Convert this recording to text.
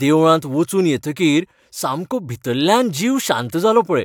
देवळांत वचून येतकीर सामको भितल्ल्यान जीव शांत जालो पळय.